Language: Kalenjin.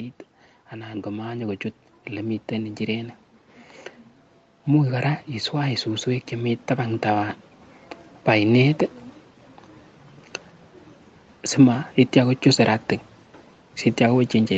anan komanyokochut ole miten injirenik. Imuch kora iswach suswek chemi tabandab oinet simakityo kochut siratik sitya kowch